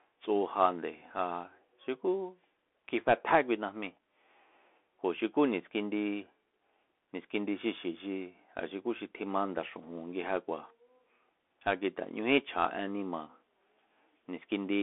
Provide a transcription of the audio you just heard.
tsu ja nde ja xukú kjifetjé kui najmíi kjo xuku niskindi- niskindi xixi xi ja xuku xi tjima ndaxujun nguije kua ja nguite n'ñújí chja én nima niskindíya